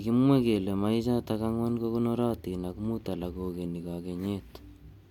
Kikimwa kele maichatak angwan kokonorotin ak mut alak kokeni kakenyet.